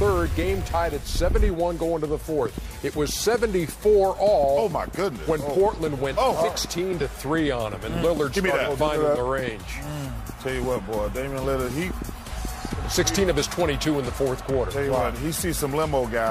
third. Game tied at 71 going to the fourth. It was 74 all. Oh my goodness! When oh. Portland went oh. 16 to three on him, and mm. Lillard started finding the range. Mm. Tell you what, boy, Damian Lillard, he 16 of his 22 in the fourth quarter. Tell you wow. what, he sees some limo guys